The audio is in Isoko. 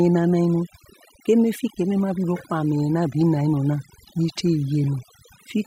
ye nano fikiemo ma biro kwame na no na fiki